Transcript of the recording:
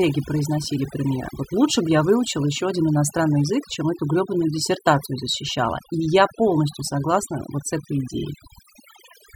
произносили при мне. Вот лучше бы я выучила еще один иностранный язык, чем эту гребаную диссертацию защищала. И я полностью согласна вот с этой идеей.